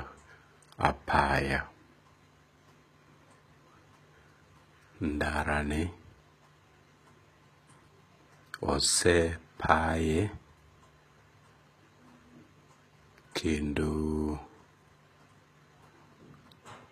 apaya, ndarani osepaye kendo